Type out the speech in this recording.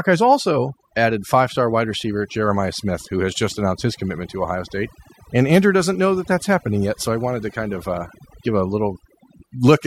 Buckeyes also added five star wide receiver Jeremiah Smith, who has just announced his commitment to Ohio State. And Andrew doesn't know that that's happening yet. So I wanted to kind of uh, give a little look